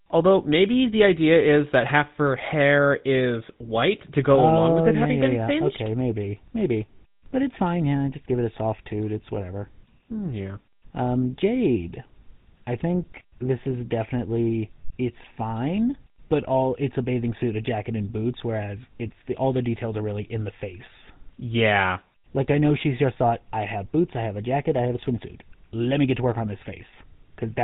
Although maybe the idea is that half her hair is white to go oh, along with oh, it yeah, having yeah, been yeah. singed. Okay, maybe, maybe, but it's fine. Yeah, just give it a soft toot. It's whatever. Hmm, yeah. Um, Jade, I think this is definitely it's fine, but all it's a bathing suit, a jacket, and boots. Whereas it's the all the details are really in the face. Yeah. Like I know she's just thought I have boots, I have a jacket, I have a swimsuit. Let me get to work on this face because that's